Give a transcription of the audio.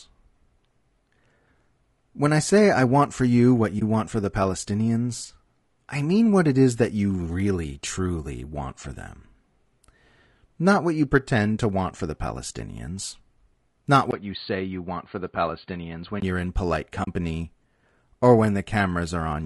When I say I want for you what you want for the Palestinians, I mean what it is that you really, truly want for them. Not what you pretend to want for the Palestinians. Not what you say you want for the Palestinians when you're in polite company, or when the cameras are on